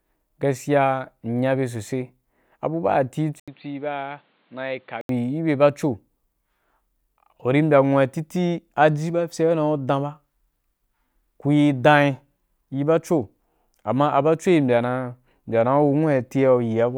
ga skiya in nya be so sai. Abu ba tati ititswi ba na yi kabi gi bye bachia uri mbya a nwu wa titi a ji ba fye dan ku dan ba ku yi dan yi bacho, amma a bachoo ri mbya na ku nwu be tiya ku yi a